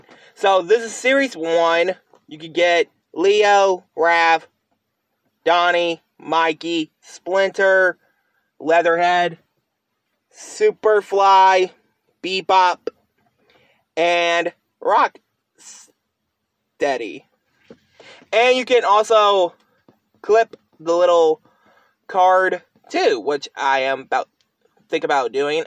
So this is series one. You could get Leo, Raph, Donnie, Mikey, Splinter, Leatherhead, Superfly, Bebop, and Rocksteady. And you can also clip the little card too, which I am about think about doing